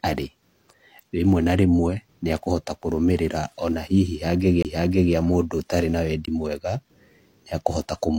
arĩ. Rĩmwe na rĩmwe nĩekũhota kũrũmĩrĩra onahihi hangĩgia mũndũ ũtarĩ na wendĩ mwega nĩekũhota